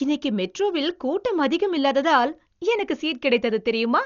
இன்னைக்கி மெட்ரோவில் கூட்டம் அதிகம் இல்லாததால் எனக்கு சீட் கிடைத்தது தெரியுமா?